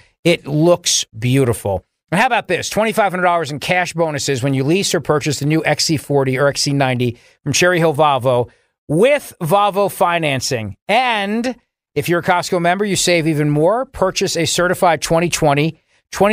it looks beautiful. And how about this? $2,500 in cash bonuses when you lease or purchase the new XC40 or XC90 from Cherry Hill Volvo with Volvo financing. And if you're a Costco member, you save even more. Purchase a certified 2020